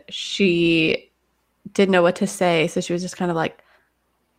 she didn't know what to say so she was just kind of like